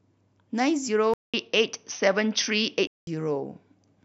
nine zero eight eight seven three eight zero